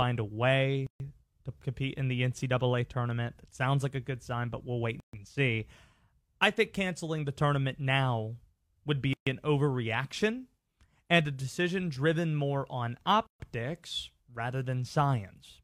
find a way to compete in the NCAA tournament. That sounds like a good sign, but we'll wait and see. I think canceling the tournament now would be an overreaction and a decision driven more on optics rather than science.